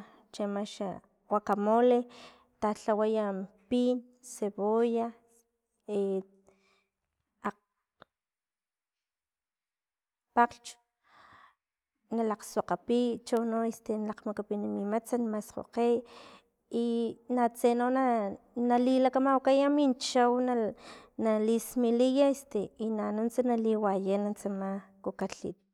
chiama xa wakamole, talhawatya pin, cebolla, akg pakglchx, nalakgsuakgapin chono este nalkgmakapin mi matsat maskgokgey i natse na- na lilakamawakay min chau na lismaliy este i na nuts na liwayan tsama kukalhit.